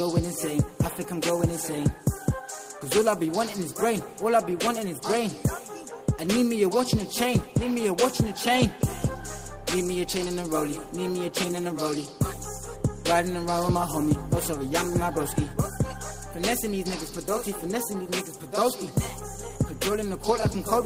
going insane, I think I'm going insane Cause all I be wanting is brain, all I be wanting is brain I need me a watch and a chain, need me a watch and a chain Need me a chain and a rollie, need me a chain and a rollie Riding around with my homie, oh sorry, I'm my broski Finessing these niggas, Podolski. finessing these niggas, Podolski. Controlling the court like I'm Kobe,